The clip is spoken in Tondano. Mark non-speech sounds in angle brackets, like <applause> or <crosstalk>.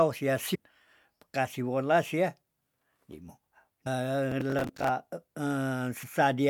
sia siwon kasi wolah sia, nieleng ka <hesitation> sadia